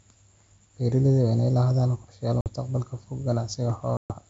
Beeralaydu waa inay lahaadaan qorshayaal mustaqbalka fog ganacsiga xoolaha.